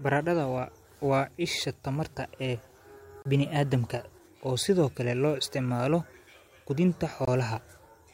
Baradhada: Waa isha tamarta ee bini'aadamka oo sidoo kale loo isticmaalo quudinta xoolaha.